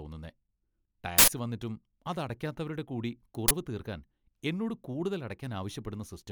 തോന്നുന്നേ , ടാക്സ് വന്നിട്ടും അത് അടയ്ക്കാത്തവരുടെ കൂടി കുറവ് തീർക്കാൻ എന്നോട് കൂടുതൽ അടയ്ക്കാൻ ആവശ്യപ്പെടുന്ന സിസ്റ്റം